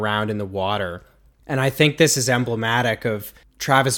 around in the water. And I think this is emblematic of Travis